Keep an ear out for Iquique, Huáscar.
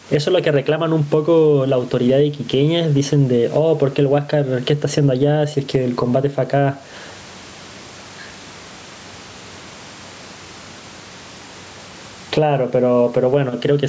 Eso es lo que reclaman un poco la autoridad de Iquiqueñas. Dicen de, oh, ¿por qué el Huáscar, qué está haciendo allá si es que el combate fue acá? Claro, pero, pero bueno, creo que